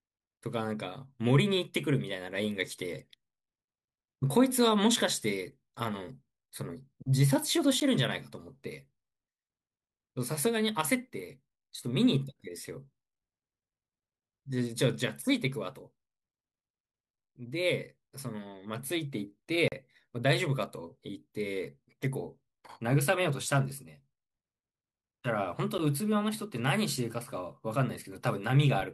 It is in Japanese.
とかなんか、森に行ってくるみたいなラインが来て、こいつはもしかして、あの、その、自殺しようとしてるんじゃないかと思って、さすがに焦って、ちょっと見に行ったわけですよ。で、じゃあ、じゃあついてくわと。で、その、まあ、ついていって、まあ大丈夫かと言って、結構、慰めようとしたんですね。だから、本当うつ病の人って何しでかすかわかんないですけど、多分波がある